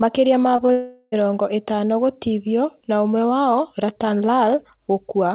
Makĩria ma borithi mĩrongo ĩtano gũtihio na ũmwe wao(Ratan Lal ) gũkua